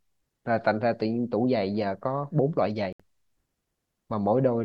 là thành ra tự nhiên tủ giày giờ có bốn loại giày mà mỗi đôi